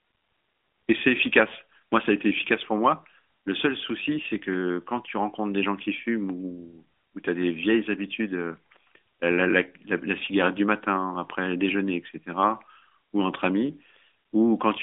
Et c'est efficace. Moi, ça a été efficace pour moi. Le seul souci, c'est que quand tu rencontres des gens qui fument ou, ou tu as des vieilles habitudes, euh, la, la- la- la- la cigarette du matin, après le déjeuner, etc., ou entre amis, ou quand tu